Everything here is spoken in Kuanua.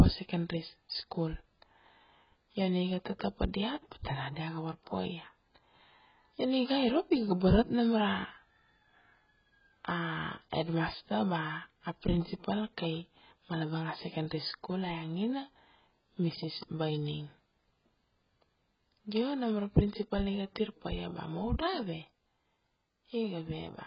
secondary school. Io ania iga tata pa diat, patana dia ga varpuai iat. Io ania iga irop iga barat nam ra Headmaster ba Principal kai Malabunga secondary school a iangina Mrs Baining, io nam ra Principal nia iga tir pa ia, ba ma u dave? Io iga ve ba